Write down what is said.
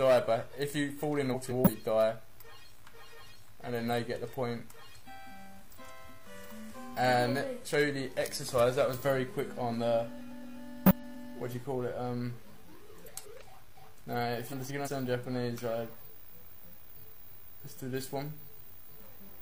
die, but if you fall in the water, you die. And then they get the point. And show you the exercise, that was very quick on the, what do you call it, um, Now, if you can understand Japanese, I, let's do this one.